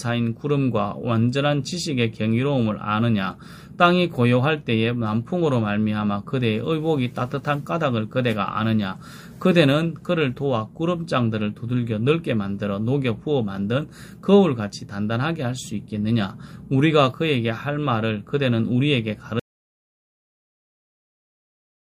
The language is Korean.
쌓인 구름과 완전한 지식의 경이로움을 아느냐. 땅이 고요할 때에 남풍으로 말미암아 그대의 의복이 따뜻한 까닭을 그대가 아느냐. 그대는 그를 도와 구름장들을 두들겨 넓게 만들어 녹여 부어 만든 거울같이 단단하게 할 수 있겠느냐 우리가 그에게 할 말을 그대는 우리에게 가르치라